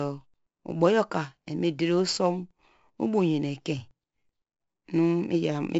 ubow yoka enime dreyi usom ubow yen ekein nu